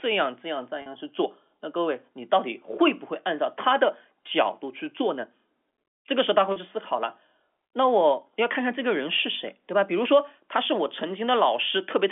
这样这样这样去做。那各位，你到底会不会按照他的角度去做呢？这个时候他会去思考了。那我要看看这个人是谁，对吧？比如说他是我曾经的老师，特别